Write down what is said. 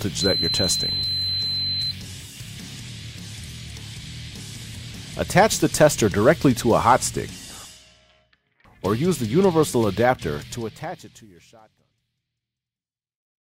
that you're testing. Attach the tester directly to a hot stick or use the universal adapter to attach it to your shotgun.